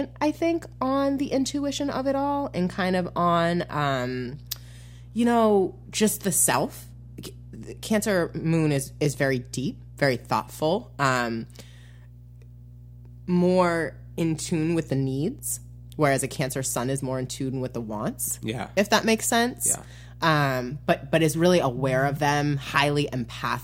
I think, on the intuition of it all and kind of on um, you know, just the self. Cancer moon is is very deep, very thoughtful, um, more in tune with the needs, whereas a cancer sun is more in tune with the wants. Yeah. If that makes sense. Yeah. Um, but but is really aware of them, highly empathic,